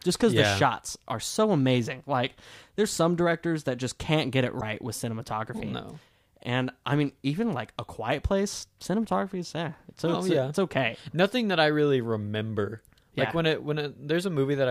just because yeah. the shots are so amazing. Like there's some directors that just can't get it right with cinematography. Well, no. And I mean, even like a quiet place, cinematography is eh, it's, oh, it's, yeah. it's okay. Nothing that I really remember yeah. Like when it when it, there's a movie that I